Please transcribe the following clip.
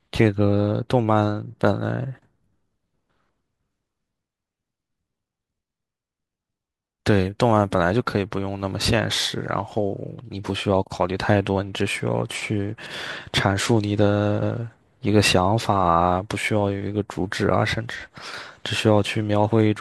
这个动漫本来对动漫本来就可以不用那么现实，然后你不需要考虑太多，你只需要去阐述你的一个想法啊，不需要有一个主旨啊，甚至只需要去描绘一